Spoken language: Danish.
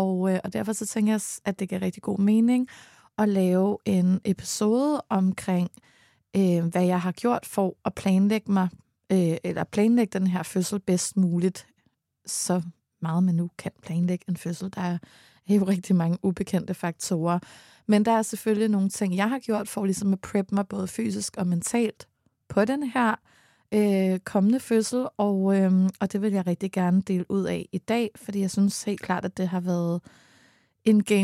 Og, øh, og derfor så tænker jeg, at det giver rigtig god mening at lave en episode omkring, øh, hvad jeg har gjort for at planlægge mig, øh, eller planlægge den her fødsel bedst muligt, så meget man nu kan planlægge en fødsel. Der er jo rigtig mange ubekendte faktorer. Men der er selvfølgelig nogle ting, jeg har gjort for ligesom at preppe mig både fysisk og mentalt på den her øh, kommende fødsel, og, øh, og det vil jeg rigtig gerne dele ud af i dag, fordi jeg synes helt klart, at det har været en game